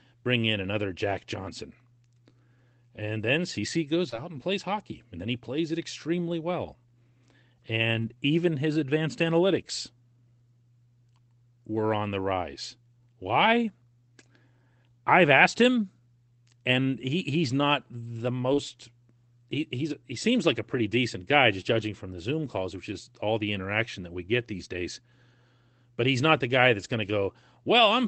bring in another Jack Johnson. And then Ceci goes out and plays hockey, and then he plays it extremely well. And even his advanced analytics were on the rise. Why? I've asked him and he he's not the most. He, he's he seems like a pretty decent guy, just judging from the Zoom calls, which is all the interaction that we get these days. But he's not the guy that's going to go, "Well, I'm